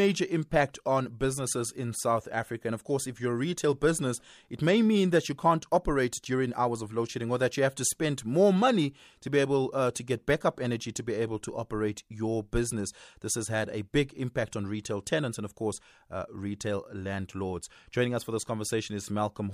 major impact on businesses in South Africa. And of course, if you're a retail business, it may mean that you can't operate during hours of load shedding or that you have to spend more money to be able uh, to get backup energy to be able to operate your business. This has had a big impact on retail tenants and, of course, uh, retail landlords. Joining us for this conversation is Malcolm